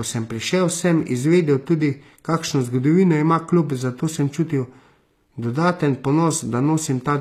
sem prišel, sem izvedel tudi, kakšno zgodovino ima klub, zato sem čutil dodaten ponos, da nosim ta